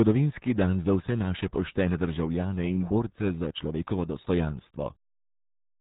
Zgodovinski dan za vse naše poštene državljane in borce za človekovo dostojanstvo.